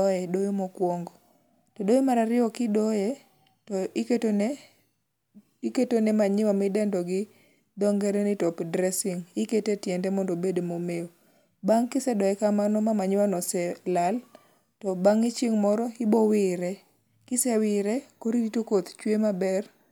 doyo mokwongo to doyo mar ariyo kidoye to iketone manyiwa midendo gi dho ngere ni top dressing, ikete tiende mondo obed momew. Bng' kisedoye kamano ma manyiwano oselal, to bang'e chieng' moro ibowire, kisewire koro irito koth chwe maber